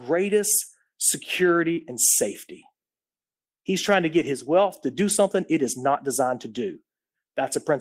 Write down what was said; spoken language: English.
greatest security and safety. He's trying to get his wealth to do something it is not designed to do. That's a